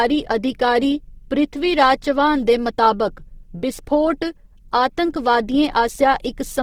अधिकारी, पृथ्वीराज चव्हाण दे मताबक, विस्फोट ''आतंकवादियें आसेआ इक